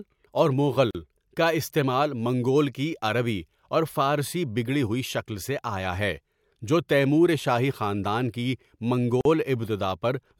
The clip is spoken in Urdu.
اور 'موغل' کا استعمال 'منگول' کی عربی اور فارسی بگڑی ہوئی شکل سے آیا ہے، جو تیمور شاہی خاندان کی منگول ابتدا پر